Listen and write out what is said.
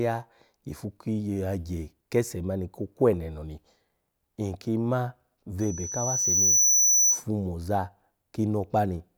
aya ki yaghye kese mani ko kweneno ni, nki ma bwebe kawase ni fumo oza ki mokpa ni,